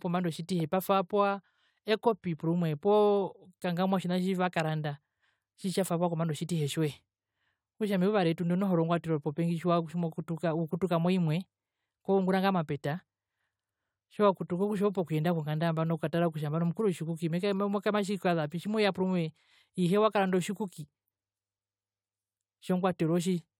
pombanda otjitihe patuwapewa ekopi porumwe poo kangamwa otjina tjivakaranda tjitwakewa kombanda otjitihe tjwe, okutja meuva retu ndo noho rongwatero popengi tjimokutuka ukutuka moimwe koungura nga mapeta tjiwakutuka okutja opokuyenda konganda nambano okutara kutja nambo otjikuki matjikazapi tjimoya porumwe ihe wakaranda otjikuki tjongwatero tji